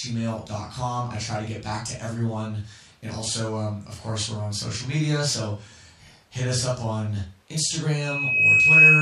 gmail.com. I try to get back to everyone. And also, um, of course, we're on social media. So hit us up on Instagram or Twitter